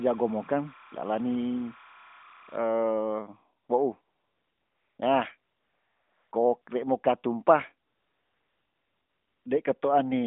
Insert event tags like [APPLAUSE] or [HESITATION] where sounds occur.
jago mokan lelanii [HESITATION] wou yah ko kere mo ka tumpah dei ketu ani